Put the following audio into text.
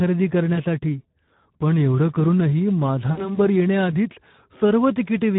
खरेदी करण्यासाठी, पण एवढं करूनही माझा नंबर येण्याआधीच सर्व तिकिटे